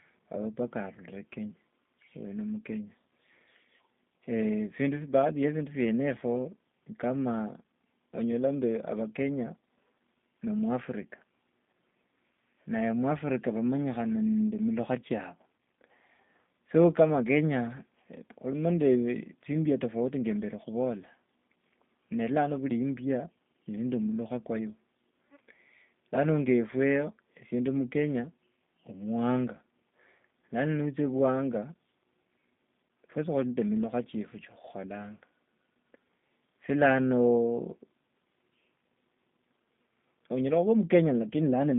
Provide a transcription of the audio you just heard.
oyo paka arurire kenya, oyo ni omukenya. baadhi ya ebindu biene ebyo kama onyola mbu abakenya no- mwafrika naye mwafrika bamumanya nende milukha chabwe. So kama kenya huri nende chimbia tofauti nge mberekhubola, nelano buri imbia iri nende mulukho kwayo. Nano nge efwe, esie ndio mukenya muwanga, lano niwicha ebuwanga fwesi khuri nende milukha chefu chikhukholanga, esikara lano onyala- oba omukenya lakini lano